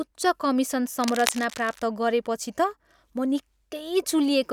उच्च कमिसन संरचना प्राप्त गरेपछि त म निकै चुलिएको